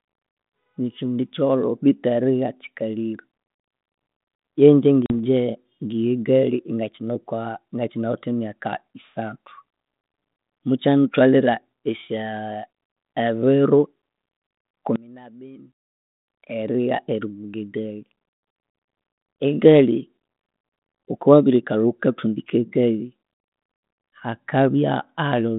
nikyidu kyolho bethu erihga kyikalire yangye ngegye ngegha engalhi ingakyinakwa ingakyinawithe emyaka isathu mukyanithwalira esya ebiru kumi nabini erigha eribunga engalhi, engalhi wukabya wabirikalha okwa kathumbi kyengalhi hakabya ahalhi